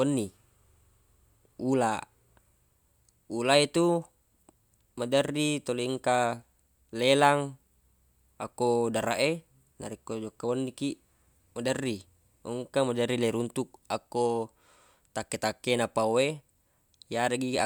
wenni ula ula etu maderri tuli engka lelang akko darraq e narekko jokka wenni kiq maderri engka maderri le runtuq akko takke-takke na pao we yareggi